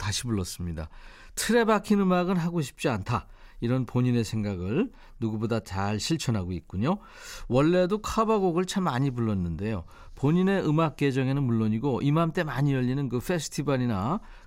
다시 불렀습니다. 틀에 박힌 음악은 하고 싶지 않다. 이런 본인의 생각을 누구보다 잘 실천하고 있군요. 원래도 커버곡을참 많이 불렀는데요. 본인의 음악 계정에는 물론이고 이맘때 많이 열리는 그 페스티벌이나